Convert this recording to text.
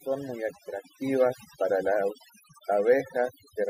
Son muy atractivas para la abejas que